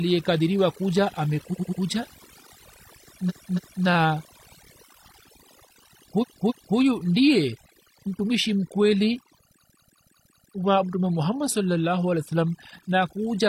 aliyekadiriwa kuja amekuja na huyu ndiye mtumishi mkweli wa mtume muhammad salllahu alih wa na kuja